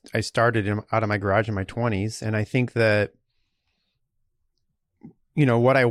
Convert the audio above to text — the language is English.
I started in, out of my garage in my 20s. And I think that, you know, what I